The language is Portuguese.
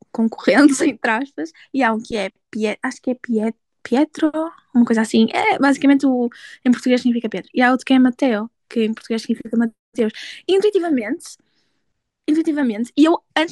concorrentes, entre aspas, e há um que é, Pie- acho que é Pie- Pietro, uma coisa assim. É, basicamente, o, em português significa Pedro. E há outro que é Mateo, que em português significa Mateus. Intuitivamente, intuitivamente. E eu, antes